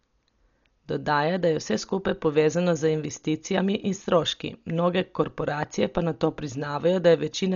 Dodaja, da je vse skupaj povezano z investicijami in stroški, mnoge korporacije pa nato priznavajo, da je večina